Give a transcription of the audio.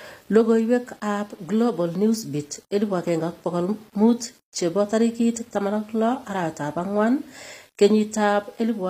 Logoiwek ab Global Newsbeat 1500 chebo tarikiit 16/04/2018